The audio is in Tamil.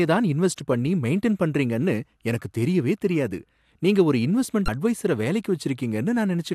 தான் இன்வெஸ்ட் பண்ணி மெயின்டைன் பண்றீங்கன்னு எனக்கு தெரியவே தெரியாது, நீங்க ஒரு இன்வெஸ்ட்மெண்ட் அட்வைசர வேலைக்கு வச்சிருக்கீங்கன்னு நான் நினைச்சுட்டு